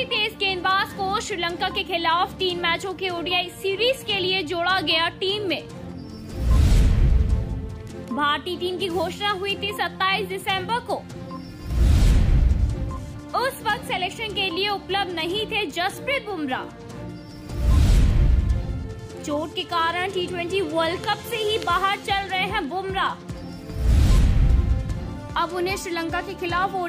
तेज गेंदबाज को श्रीलंका के खिलाफ तीन मैचों के ओडीआई सीरीज के लिए जोड़ा गया टीम में भारतीय टीम की घोषणा हुई थी 27 दिसंबर को उस वक्त सिलेक्शन के लिए उपलब्ध नहीं थे जसप्रीत बुमराह चोट के कारण टी ट्वेंटी वर्ल्ड कप से ही बाहर चल रहे हैं बुमराह अब उन्हें श्रीलंका के खिलाफ